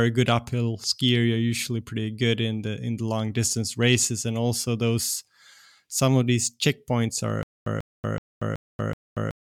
a good uphill skier, you're usually pretty good in the in the long distance races, and also those some of these checkpoints are,